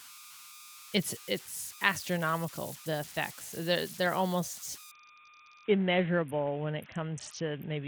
it's it's astronomical the effects they're they're almost immeasurable when it comes to maybe